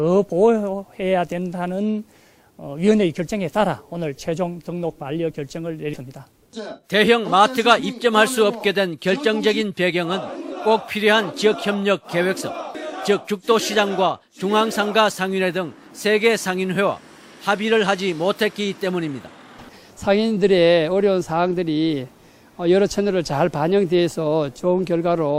더 보호해야 된다는 어, 위원회의 결정에 따라 오늘 최종 등록 완료 결정을 내리게 되었습니다. 대형 마트가 입점할 수 없게 된 결정적인 배경은 꼭 필요한 지역협력 계획서, 즉 죽도시장과 중앙상가 상인회 등세계 상인회와 합의를 하지 못했기 때문입니다. 상인들의 어려운 사항들이 어, 여러 채널을 잘 반영돼서 좋은 결과로